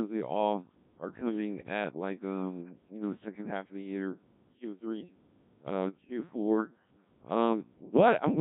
they all are coming at like um you know the second half of the year, Q3, uh Q4. Um, but I'm